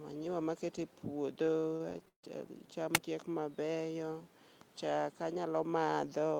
manyiwa ma akete puodho, cham chiek mabeyo. Chak anyalo madho,